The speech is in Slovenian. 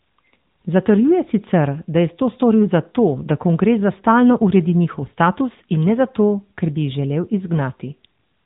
Zatrjuje sicer, da je to storil zato, da kongres za stalno uredi njihov status in ne zato, ker bi jih želel izgnati.